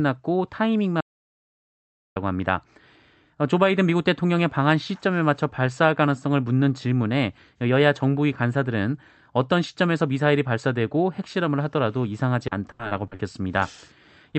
끝났고 타이밍만 밝혔다고 합니다. 어, 조 바이든 미국 대통령의 방한 시점에 맞춰 발사할 가능성을 묻는 질문에 여야 정부의 간사들은 어떤 시점에서 미사일이 발사되고 핵실험을 하더라도 이상하지 않다라고 밝혔습니다. 이